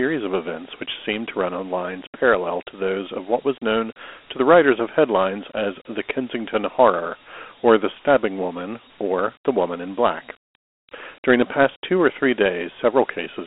series of events which seem to run on lines parallel to those of what was known to the writers of headlines as the Kensington Horror, or the Stabbing Woman, or the Woman in Black. During the past two or three days, several cases